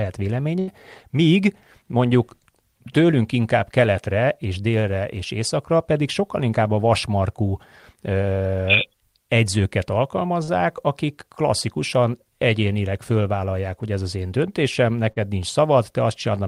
lehet véleménye, míg mondjuk tőlünk inkább keletre és délre és északra pedig sokkal inkább a vasmarkú ö, edzőket alkalmazzák, akik klasszikusan egyénileg fölvállalják, hogy ez az én döntésem, neked nincs szavad, te azt csinálod,